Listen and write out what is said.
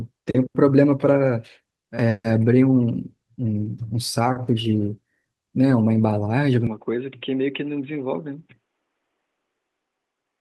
tem um problema para abrir um, um, um saco de, né, uma embalagem, alguma coisa, porque meio que não desenvolve, né?